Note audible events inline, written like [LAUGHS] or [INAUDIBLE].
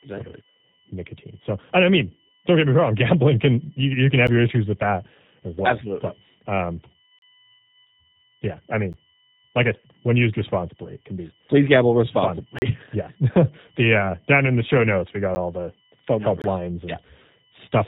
exactly. sort of nicotine. So, and I mean, don't get me wrong, [LAUGHS] gambling can you, you can have your issues with that as well. Absolutely. But um, yeah, I mean, like I said, when used responsibly, it can be. Please gamble responsibly. Fun. Yeah. [LAUGHS] the uh, down in the show notes, we got all the Phone helplines and yeah. stuff